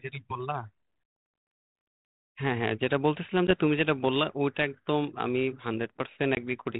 যেটা বললা হ্যাঁ হ্যাঁ যেটা বলতেছিলাম যে তুমি যেটা বললা ওইটা একদম আমি হান্ড্রেড পার্সেন্ট এগ্রি করি